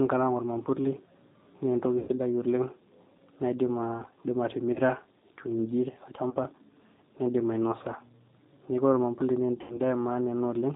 piinkarang ormambuli naa entoki sidai oleng naaidim indim atimira etiu inji tolchamba nindim ainosa neeku ore ormambuli naa endaa e maana oleng